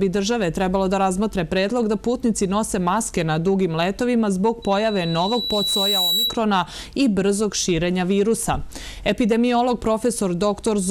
bi države trebalo da razmotre predlog da putnici nose maske na dugim letovima zbog pojave novog podsoja omikrona i brzog širenja virusa. Epidemiolog profesor dr.